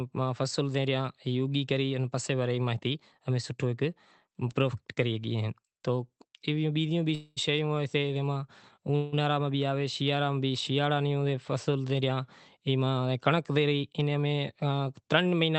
فصل تھے ریا پسے وری سوٹھو ہیک پروفٹ کری ریا ایویوں بیزیوں بھی شیوں سے جے ماں اونہاراں میں بھی آوے شیاراں میں بھی آوے شیاراں میں بھی ہوئے فصل تھے گیا جے ماں کنڑنک تھے گئی جے ماں ترن ہیناں